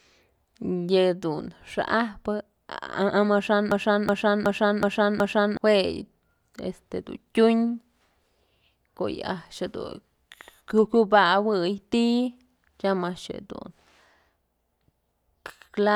Yëdun xa'ajpë amaxa'an jue yë este dun tyun ko'o yë a'ax jedun kyubawey ti'i tyam a'ax jedun